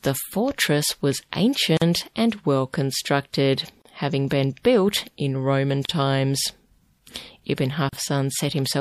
The fortress was ancient and well constructed, having been built in Roman times. Ibn Hafsan set himself